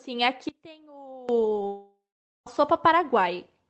assim. Aqui tem o... sopa paraguai.